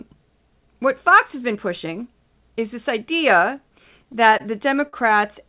what Fox has been pushing is this idea that the Democrats